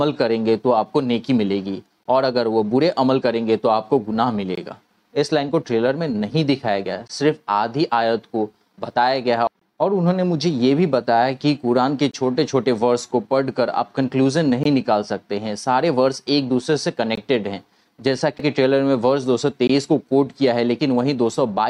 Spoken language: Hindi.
अमल करेंगे तो आपको नेकी मिलेगी और अगर वो बुरे अमल करेंगे तो आपको गुनाह मिलेगा इस लाइन को ट्रेलर में नहीं दिखाया गया सिर्फ आधी आयत को बताया गया है और उन्होंने मुझे ये भी बताया कि कुरान के छोटे छोटे वर्स को पढ़कर आप कंक्लूज़न नहीं निकाल सकते हैं सारे वर्स एक दूसरे से कनेक्टेड हैं जैसा कि ट्रेलर में वर्स 223 को कोट किया है लेकिन वहीं 222